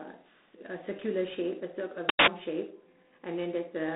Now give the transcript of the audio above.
c~ a circular shape a circ~ a round shape and then there's